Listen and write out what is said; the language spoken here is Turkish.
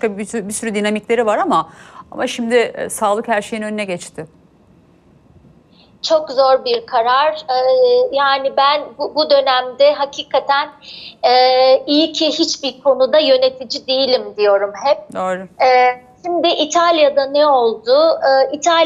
bir, bir sürü dinamikleri var ama ama şimdi e, sağlık her şeyin önüne geçti. Çok zor bir karar. Ee, yani ben bu, bu dönemde hakikaten e, iyi ki hiçbir konuda yönetici değilim diyorum hep. Doğru. Ee, Şimdi İtalya'da ne oldu? Ee,